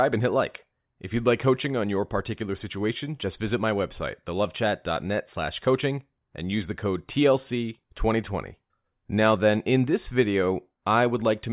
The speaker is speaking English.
and hit like. If you'd like coaching on your particular situation, just visit my website, thelovechat.net slash coaching, and use the code TLC2020. Now then, in this video, I would like to